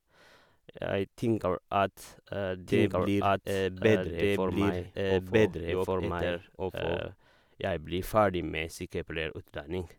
Jeg tenker at det blir bedre for meg å få jobb etter jeg blir ferdig med sykepleierutdanning.